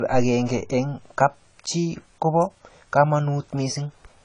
akenge eng kap chii kobo kamangut mising